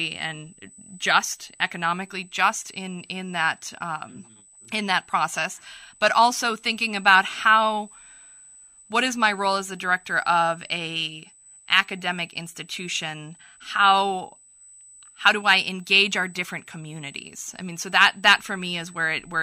and just, economically just in in that um, in that process, but also thinking about how what is my role as the director of a academic institution how how do i engage our different communities i mean so that that for me is where it where